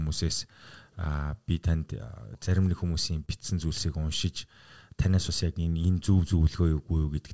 хүмүүсээс би танд э, зарим нэг хүмүүсийн битсэн зүйлсийг уншиж танаас бас яг энэ энэ зөв зөвлөгөө үгүй юу гэдэг